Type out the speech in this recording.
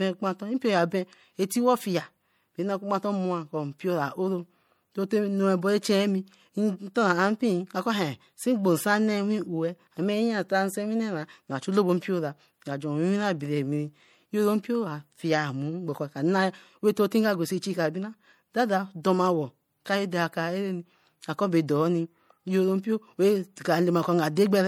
ben kpanton. Mpio yo a ben a tiwo fie. Yoro mpio ra fie muro beko ka na ra ko ka bina DaDa domawo, ndaka areni ako bey doani. yoro mpio kalamakor nga dei bere,